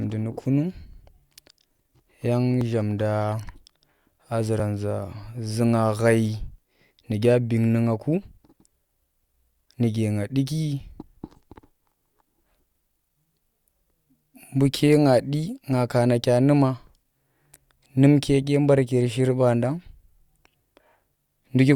zhamndi nu̱ kunung yang shamnda a zuran za zunga ghai nuke a bing nu nya ku nuke nga nduki buuke nga ɗ nga ka nkya numa? num ke baar kishir banda? ndukiku